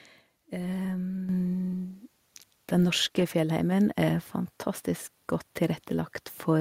Den norske fjellheimen er fantastisk godt tilrettelagt for